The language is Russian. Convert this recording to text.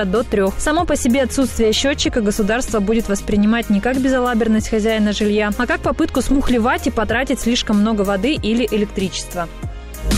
до трех. Само по себе отсутствие счетчика государство будет воспринимать не как безалаберность хозяина жилья, а как попытку смухлевать и потратить слишком много воды или электричества.